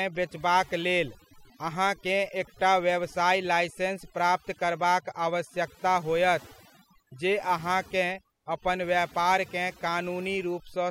बेचबाक लेल, अहाँकेँ एकटा व्यवसाय लाइसेंस प्राप्त करबाक आवश्यकता होयत, जे अहाँकेँ अपन व्यपारकेँ कानूनी रूपसँ